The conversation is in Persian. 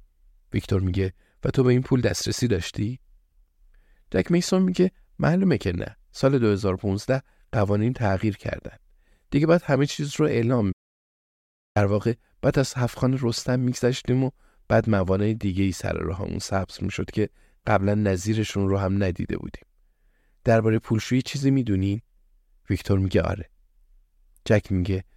ویکتور میگه و تو به این پول دسترسی داشتی؟ جک میسون میگه معلومه که نه. سال 2015 قوانین تغییر کردن. دیگه بعد همه چیز رو اعلام در واقع بعد از هفخان رستم میگذشتیم و بعد موانع دیگه ای سر راهمون سبز میشد که قبلا نظیرشون رو هم ندیده بودیم. درباره پولشویی چیزی میدونین؟ ویکتور میگه آره. جک میگه